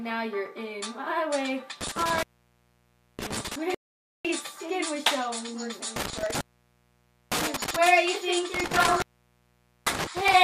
now you're in my way. She's skin was showing. where you think Hey,